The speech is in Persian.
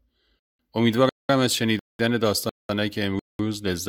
امیدوارم از شنیدن داستانه که امروز لذت